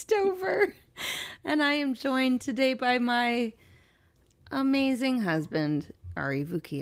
Stover, and I am joined today by my amazing husband, Ari Voukydis.